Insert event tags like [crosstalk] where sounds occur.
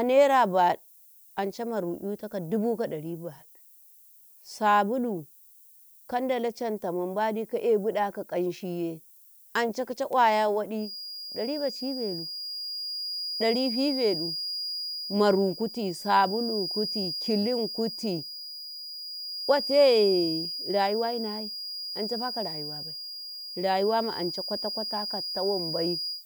naira ba [hesitation] anca maru itakau dubu ka ɗari baɗu, sabulu kadala canta mbadi ka'eh bida ka kanshiye ancakicin ƙwaya waɗi dari bacibelu, ɗari fife ɗu, maru kuti, sabulu kuti, kilin kuti, otei rayuwayi naye, ancafa ka rayuwabai, rayuwa ma'anca kwata-kwata katta wanbai.